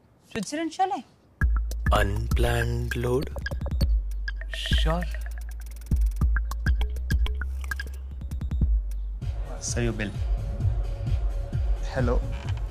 Switzerland चले unplanned load sure सही bill hello